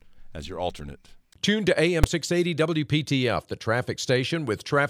as your alternate. Tune to AM 680 WPTF, the traffic station with traffic